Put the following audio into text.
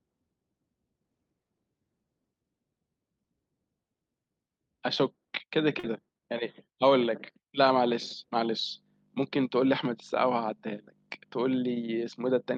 اشك كده كده يعني هقول لك لا معلش معلش ممكن تقول لي احمد السقا وهعديها لك تقول لي اسمه إيه ده التاني